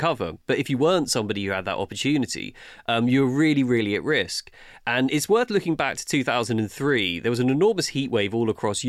recover. But if you weren't somebody who had that opportunity, um, you were really, really at risk. And it's worth looking back to 2003. There was an enormous heat wave all across